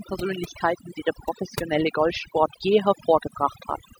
Persönlichkeiten, die der professionelle Golfsport je hervorgebracht hat.